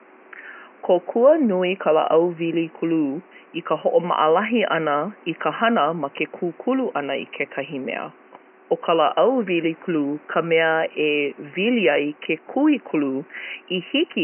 Kōkua nui ka lāʻau wili kolū i ka hoʻomaʻalahi ʻana i ka hana ma ke kūkulu ʻana i kekahi mea. ʻO ka lāʻau wili kolū ka mea e wili ai ke kui kolū i hiki